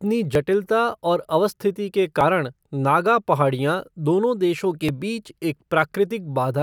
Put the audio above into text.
अपनी जटिलता और अवस्थिति के कारण नागा पहाड़ियाँ दोनों देशों के बीच एक प्राकृतिक बाधा